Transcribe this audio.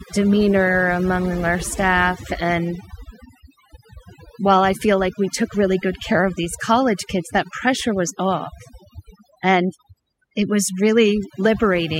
demeanor among our staff. And while I feel like we took really good care of these college kids, that pressure was off. And it was really liberating.